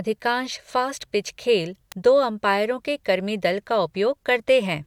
अधिकांश फ़ास्टपिच खेल दो अंपायरों के कर्मी दल का उपयोग करते हैं।